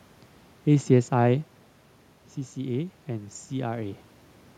A C S I C C A and C R A